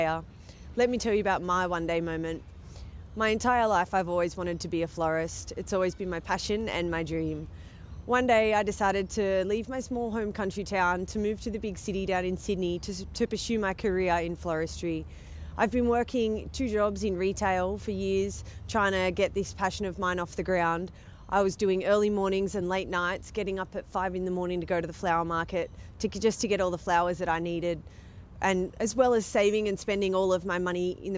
dayer. Let me tell you about my one day moment. My entire life, I've always wanted to be a florist. It's always been my passion and my dream. One day, I decided to leave my small home country town to move to the big city down in Sydney to, to pursue my career in floristry. I've been working two jobs in retail for years, trying to get this passion of mine off the ground. I was doing early mornings and late nights, getting up at five in the morning to go to the flower market to just to get all the flowers that I needed, and as well as saving and spending all of my money in the